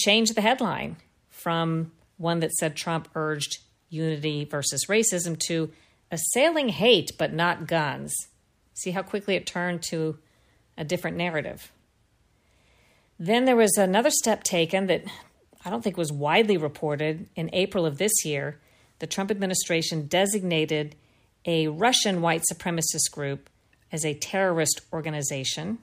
changed the headline from one that said Trump urged unity versus racism to assailing hate but not guns. See how quickly it turned to a different narrative. Then there was another step taken that I don't think was widely reported in April of this year. The Trump administration designated a Russian white supremacist group as a terrorist organization.